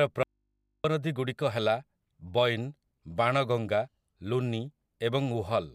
ଉପନଦୀଗୁଡ଼ିକ ହେଲା ବୈନ୍, ବାଣଗଙ୍ଗା, ଲୁନୀ, ଏବଂ ଉହଲ୍ ।